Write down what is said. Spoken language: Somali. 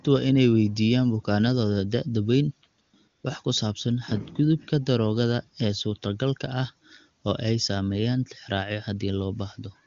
waa inay weydiiyaan bukaannadooda da'da weyn wax ku saabsan xadgudubka daroogada ee suurtagalka ah oo ay sameeyaan tixraacyo haddii loo baahdo.